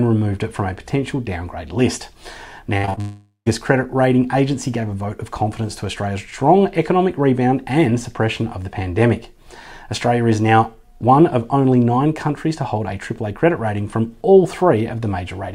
removed it from a potential downgrade list. Now, the biggest credit rating agency gave a vote of confidence to Australia's strong economic rebound and suppression of the pandemic. Australia is now one of only nine countries to hold a AAA credit rating from all three of the major rating